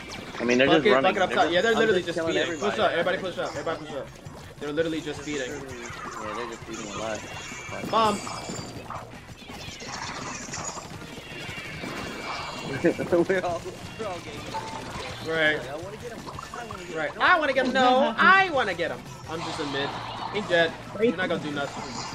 I mean, they're bucket, just running. Bucket up top. yeah, they're literally just, just feeding. Everybody. Push up. Everybody push up. Everybody push up. They're literally just feeding. Yeah, they're just feeding a lot. Bomb. we're all, we're all Right. I want to get him. Right. I want to get him. No, I want to get him. I'm just a mid. He's dead. You're not going to do